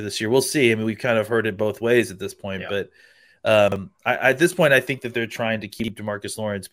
this year. We'll see. I mean, we've kind of heard it both ways at this point, yeah. but um, I, at this point, I think that they're trying to keep Demarcus Lawrence